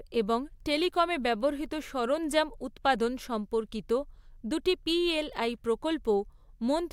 এবং টেলিকমে ব্যবহৃত সরঞ্জাম উৎপাদন সম্পর্কিত দুটি পিএলআই প্রকল্পও